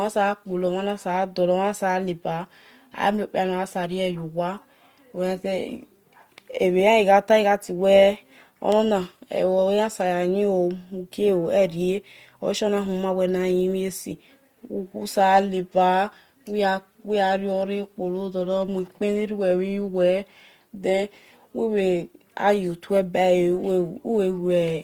sabo kpolo, uwi sabo leba uwi khian miokpi no ya sabo riele yowa ebe yan ghi gha ta-ewe onona yan sabor yin oo erie-le yowa mukie oo erie oleshie anawe gha yin uyin mhin esi uwe ghario me uwi kpolo mue kpe ni abhi iyuwe ubhe-gha yo tue bale, ubhe lue